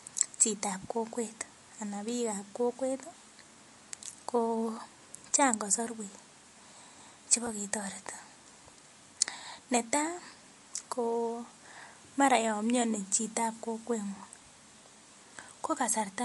chitab kokwet anan bikab kokwet ko Chang kosorwek chebo ketoreti netai ko mara yon mioni chitab kokwet ngu ko kasarta